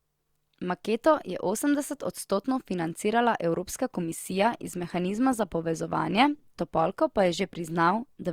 Maketo je osemdesetodstotno financirala evropska komisija iz mehanizma za povezovanje, Topolko pa je že priznal, da